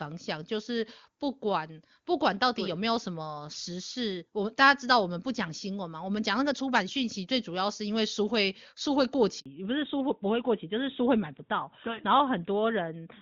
方向，就是不管不管到底有没有什么时事，我们大家知道我们不讲新闻嘛，我们讲那个出版讯息，最主要是因为书会书会过期，不是书会不会过期，就是书会买不到。对。然后很多人